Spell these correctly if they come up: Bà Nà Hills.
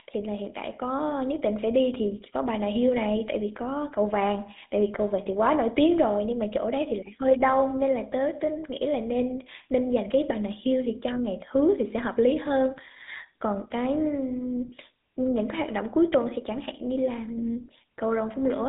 thì là hiện tại có nhất định phải đi thì có Bà Nà Hills này tại vì có cầu vàng tại vì cầu vàng thì quá nổi tiếng rồi nhưng mà chỗ đấy thì lại hơi đông nên là tớ tớ nghĩ là nên nên dành cái Bà Nà Hills thì cho ngày thứ thì sẽ hợp lý hơn còn cái những cái hoạt động cuối tuần thì chẳng hạn như là cầu rồng phun lửa